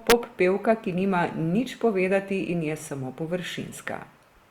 poppevka, ki nima nič povedati, in je samo površinska.